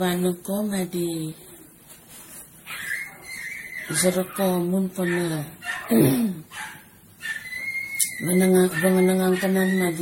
fanong ko ma di suruk ko amun fanganing angkanan